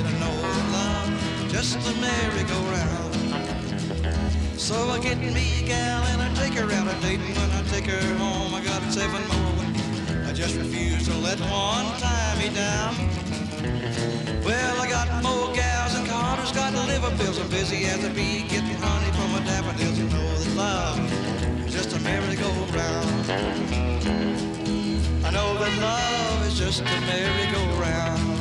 I know love. Just a merry-go-round. So I get me a gal and I take her out a date And when I take her home I got seven more waiting I just refuse to let one tie me down river feels so busy as a bee getting honey from a daffodil. You know that love is just a merry-go-round. I know that love is just a merry-go-round.